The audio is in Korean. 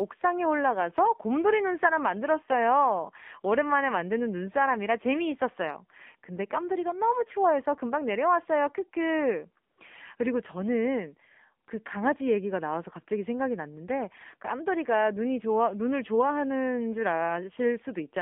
옥상에 올라가서 곰돌이 눈사람 만들었어요. 오랜만에 만드는 눈사람이라 재미있었어요. 근데 깜돌이가 너무 추워해서 금방 내려왔어요. 크크. 그리고 저는 그 강아지 얘기가 나와서 갑자기 생각이 났는데 깜돌이가 눈이 좋아 눈을 좋아하는 줄 아실 수도